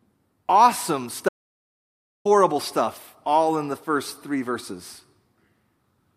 Awesome stuff, horrible stuff, all in the first three verses.